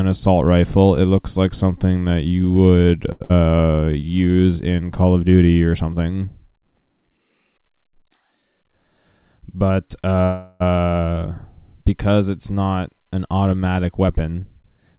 assault rifle. It looks like something that you would uh, use in Call of Duty or something but uh, because it's not an automatic weapon,